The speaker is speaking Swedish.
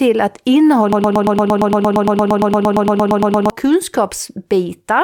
till att innehållet kunskapsbitar